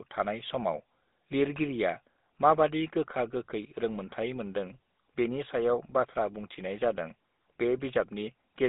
थानाय समाव लिरगिरिया माबादि गोखा गोखै रोंमोनथाइ मोनदों बेनिसा बाथ्राबुंथिनाय जादों बे बिजाबनि